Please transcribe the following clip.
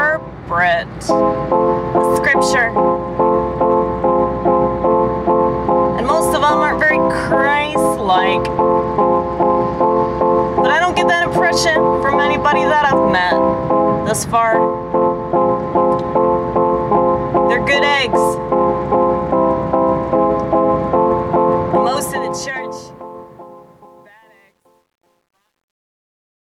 interpret scripture. them thus far. They're good eggs. most of the church, bad eggs, rotten eggs,